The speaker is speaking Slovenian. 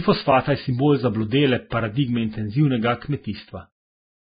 glifosata je simbol zablodele paradigme intenzivnega kmetijstva.